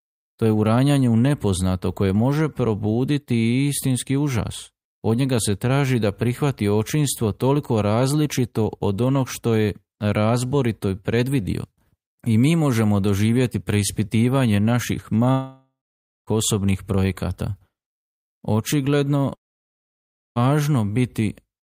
To je uranjanje u nepoznato koje može probuditi i istinski užas. Od njega se traži da prihvati očinstvo toliko različito od onog što je razborito i predvidio. I mi možemo doživjeti preispitivanje naših malih osobnih projekata. Očigledno važno biti